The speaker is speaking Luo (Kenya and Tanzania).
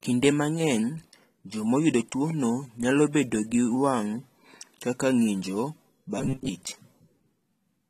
Kinde mang’eny, joma oyudo tuwono nyalo bedo gi wang’ kaka ng’injo bang’ it.